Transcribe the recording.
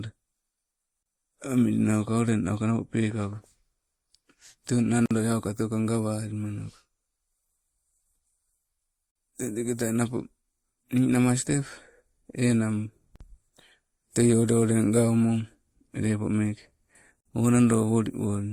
amilinau ka olennauka pekauka, te nandoi auka teuka gawalimanawa. Teng teketai nappo ninamas tee, enang te ndoo oleng gaumo, lepo meke o, nado woliwolina,